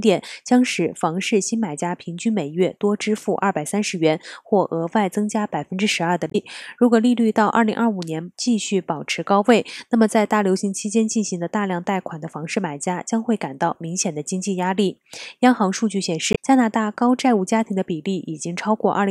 点，将使房市新买家平均每月多支付二百三十元，或额外增加百分之十二的息。如果利率到二零二五。”五年继续保持高位，那么在大流行期间进行的大量贷款的房市买家将会感到明显的经济压力。央行数据显示，加拿大高债务家庭的比例已经超过二零